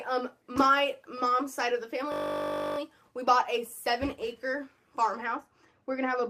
um, my mom's side of the family, we bought a seven acre farmhouse. We're going to have a bunch of animals and